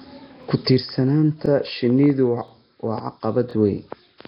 Ku-tiirsanaanta shinnidu waa caqabad weyn.